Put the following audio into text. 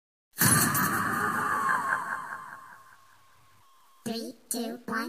3, 2, 1,